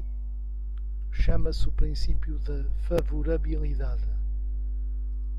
Chama-se o princípio da favorabilidade.